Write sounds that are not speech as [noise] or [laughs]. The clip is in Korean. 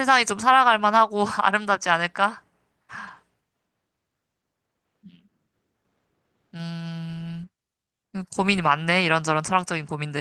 세상이 좀 살아갈 만하고 [laughs] 아름답지 않을까? 음, 고민이 많네. 이런저런 철학적인 고민들이.